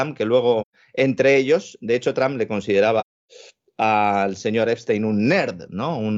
Trump que luego entre ellos. De hecho, Trump le consideraba al señor Epstein un nerd, ¿no? Un,